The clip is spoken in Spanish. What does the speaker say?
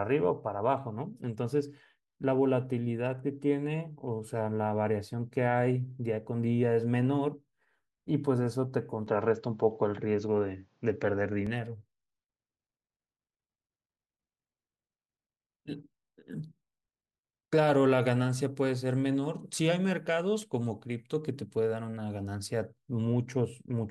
arriba o para abajo, ¿no? Entonces, la volatilidad que tiene, o sea, la variación que hay día con día es menor y pues eso te contrarresta un poco el riesgo de, de perder dinero. L- Claro, la ganancia puede ser menor. Sí hay mercados como cripto que te puede dar una ganancia muchos, mucho